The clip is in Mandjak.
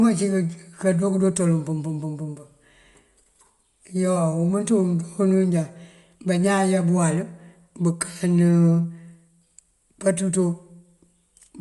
ací kandoo kandoo ţolo bëmbëmbëm iyoo. Umënţun uwí baronun já bañaan yabuwal bënkand patuto